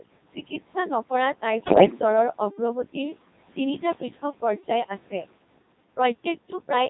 চিকিৎসা নকৰা টাইফয়েড জ্বৰৰ অগ্ৰগতিৰ তিনিটা পৃথক পৰ্যায় আছে, প্ৰত্যেকটো প্ৰায়